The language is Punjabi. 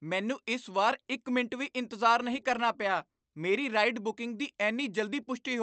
ਮੈਨੂੰ ਇਸ ਵਾਰ ਇੱਕ ਮਿੰਟ ਵੀ ਇੰਤਜ਼ਾਰ ਨਹੀਂ ਕਰਨਾ ਪਿਆ। ਮੇਰੀ ਰਾਈਡ ਬੁਕਿੰਗ ਦੀ ਇੰਨੀ ਜਲਦੀ ਪੁਸ਼ਟੀ